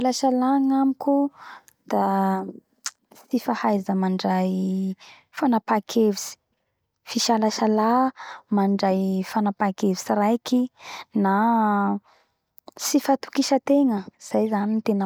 fisalasala agnamiko da tsy fahaiza mandray fanapakevitsy fisalasala mandray fanapakevitsy raiky na tsy fahatokisategna zay zany tena